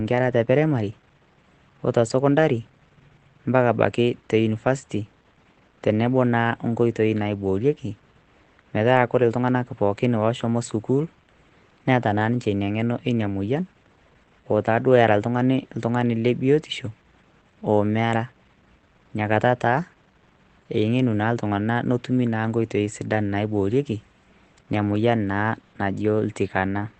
nkera te primary ote secondary mpaka abaiki te university tenebo naa nkoitoi naiborieki metaa koree iltung'anak pokin oshomo sukul neeta naa ninje eng'eno ina moyian otaduoo etaa oltungani otungani le biotisho omera nakata taa eng'enu taa iltung'anak nitum naa nkoitoi sidan naiborieki oltikana